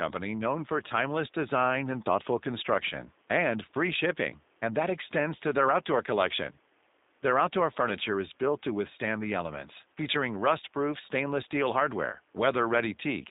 company not for timeless design construction collection د راٹر furniture ویدر ویری ٹیک